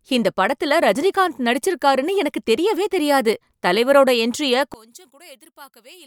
இந்தப் படத்துல ரஜினிகாந்த் நடிச்சிருக்காருனு எனக்கு தெரியவே தெரியாது. தலைவரோட என்ட்ரிய கொஞ்சம் கூட எதிர்பாக்கவே